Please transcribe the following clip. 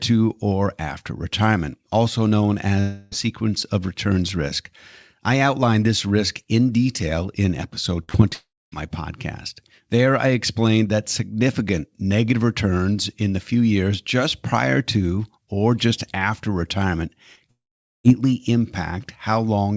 to or after retirement, also known as sequence of returns risk. I outlined this risk in detail in episode 20 my podcast. There I explained that significant negative returns in the few years just prior to or just after retirement greatly impact how long